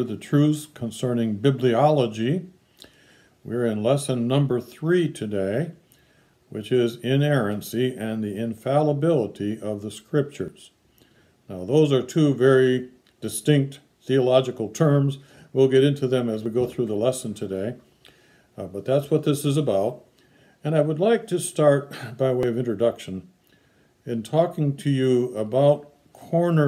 the truths concerning bibliology. We're in lesson number three today, which is inerrancy and the infallibility of the scriptures. Now, those are two very distinct theological terms. We'll get into them as we go through the lesson today, uh, but that's what this is about. And I would like to start by way of introduction in talking to you about